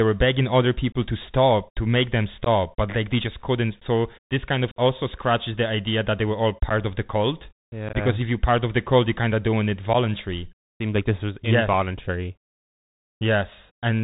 were begging other people to stop, to make them stop, but like they just couldn't. So this kind of also scratches the idea that they were all part of the cult. Yeah. Because if you're part of the cult, you're kind of doing it voluntary. Seemed like this was involuntary. Yes, and